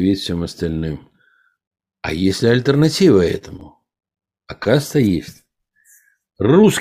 ведь всем остальным. А есть ли альтернатива этому? А есть. Русский